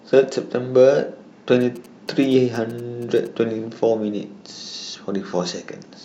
Third September twenty three hundred twenty four minutes forty four Seconds